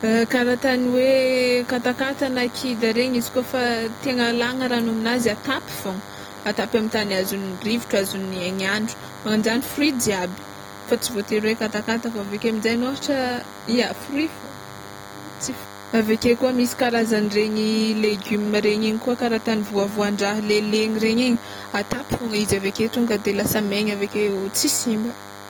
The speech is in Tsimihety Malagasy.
Kara ta ny hoe katakata na i kida regny izy kôfa tiagna alagna ragno aminazy atapy fôgna, atapy amy tany azon'ny rivotro azon'ny haign'andro, magnanozagny fruit jiaby fa tsy voatery hoe katakata, fa aveke aminjay ohatra fruit fô tsy f- aveke koa misy karazagny regny legioma regny igny koa kara tany voavoandraha le legny regny igny atapy fôgna izy aveke tonga de lasa megny aveke tsy simba.